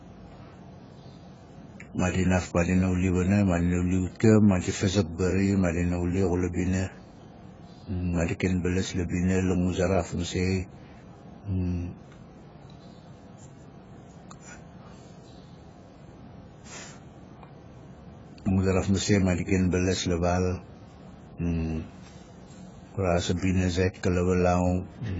maadi naaf maad iken mbalas la bing la nduzaraaf masei la nguzaraaf maei maadi ken mbalas la vaal gu rexaas a bina zaait ka lawalaau